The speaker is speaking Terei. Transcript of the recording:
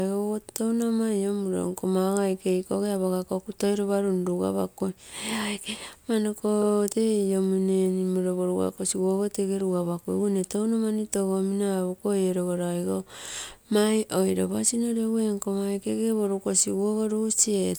aigo touno ama iomuroro nkomma ogo aike ikoge apaga koku toi lopa runruga paku, ee aike amanoko, tee ioiomuine animolo poruga kosiguogo rugapakuigu, nne touno mani togomino apomino ee logoro mai. Oiro pasion, regu ee nkomma aike eporugosiguogo rusi